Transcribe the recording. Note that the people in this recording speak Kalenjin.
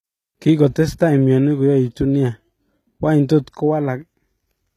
Kikoteseta mioni koyoitu nia, wanye tot kowalaki?